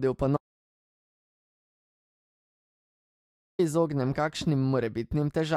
ponoči izognem kakšnim morebitnim